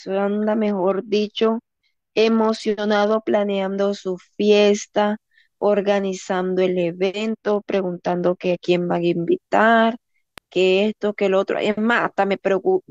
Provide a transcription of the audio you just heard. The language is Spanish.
anda mejor dicho emocionado planeando su fiesta, organizando el evento, preguntando que a quién van a invitar, que esto, que lo otro. Es más, hasta me, preocu